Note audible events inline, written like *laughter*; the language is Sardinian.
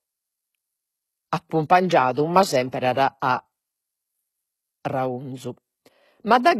*unintelligible* ma sempre a raunzu ma daghi